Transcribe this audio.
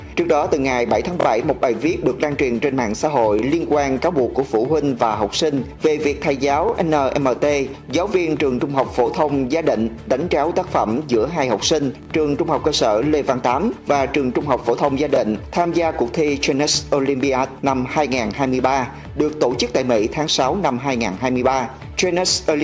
Trước đó, từ ngày 7 tháng 7, một bài viết được lan truyền trên mạng xã hội liên quan cáo buộc của phụ huynh và học sinh về việc thầy giáo NMT, giáo viên trường trung học phổ thông Gia Định đánh tráo tác phẩm giữa hai học sinh trường trung học cơ sở Lê Văn Tám và trường trung học phổ thông Gia Định tham gia cuộc thi Genius Olympiad năm 2023 được tổ chức tại Mỹ tháng 6 năm 2023. Trainers